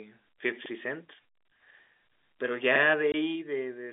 50 Cent, pero ya de ahí, de, de